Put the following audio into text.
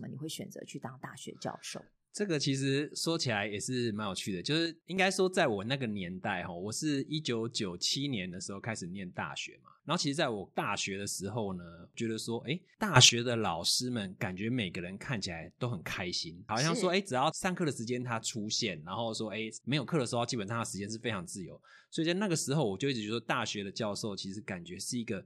么你会选择去当大学教授？这个其实说起来也是蛮有趣的，就是应该说，在我那个年代哈，我是一九九七年的时候开始念大学嘛，然后其实在我大学的时候呢，觉得说，哎，大学的老师们感觉每个人看起来都很开心，好像说，哎，只要上课的时间他出现，然后说，哎，没有课的时候基本上他时间是非常自由，所以在那个时候我就一直觉得大学的教授其实感觉是一个。